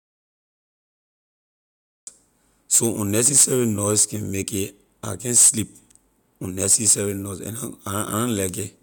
so unnecessary noise can make it I can’t sleep unnecessary noise a na I na I na like it